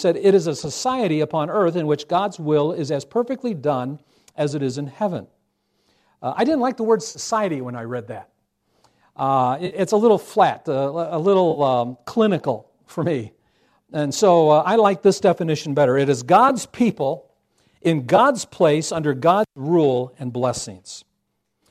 said, It is a society upon earth in which God's will is as perfectly done as it is in heaven. Uh, I didn't like the word society when I read that. Uh, it, it's a little flat, a, uh, a little um, clinical for me. And so uh, I like this definition better. It is God's people in God's place under God's rule and blessings.